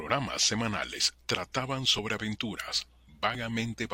programas semanales trataban sobre aventuras vagamente